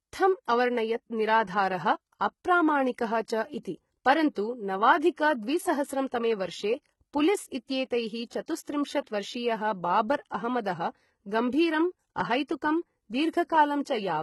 इत्थम् अवर्णयत् निराधारः अप्रामाणिकः च इति, परन्तु नवाधिक द्विसहस्रं तमे वर्षे पुलिस् इत्येतैः चतुस्त्रिंशत् वर्षीयः बाबर् अहमदः गम्भीरं, अहैतुकं, दीर्घकालं च